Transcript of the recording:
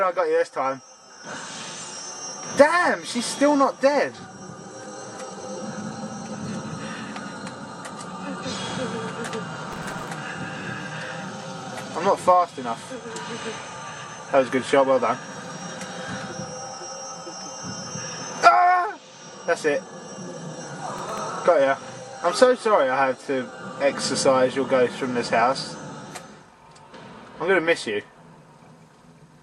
no, I got you this time. Damn, she's still not dead. I'm not fast enough. That was a good shot, well done. Ah! That's it. Got ya. I'm so sorry I have to exercise your ghost from this house. I'm going to miss you.